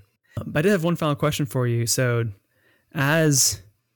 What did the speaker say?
Um, but I did have one final question for you. So, as